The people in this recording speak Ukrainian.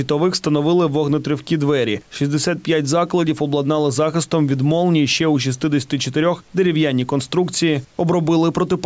щитових встановили вогнетривкі двері. 65 закладів обладнали захистом від молні ще у 64 дерев'яні конструкції. Обробили